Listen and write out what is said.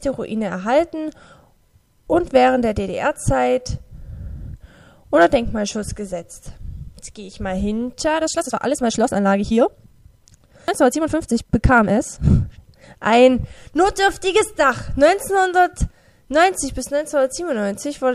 Ruine erhalten und während der DDR-Zeit unter Denkmalschutz gesetzt. Jetzt gehe ich mal hinter das Schloss. Das war alles mal Schlossanlage hier. 1957 bekam es ein notdürftiges Dach. 1957 90 bis 1997 wurde